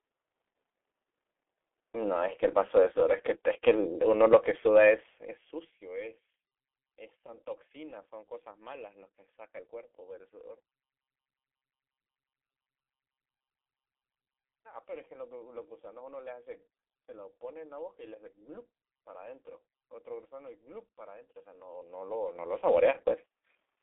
No, es que el vaso de sudor, es que, es que el- uno lo que suda es, es sucio, es, es, son toxinas, son cosas malas lo que saca el cuerpo del sudor. Ah, pero es que los, gu- los gusanos uno le hace, se lo pone en la boca y le hace glup para adentro. Otro gusano y glup para adentro, o sea, no, no lo, no lo saboreas, pues.